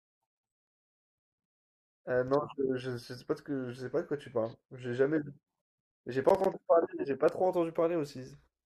euh, non, je, je- je sais pas de ce que je sais pas de quoi tu parles. J'ai jamais vu. J'ai pas entendu parler, j'ai pas trop entendu parler aussi.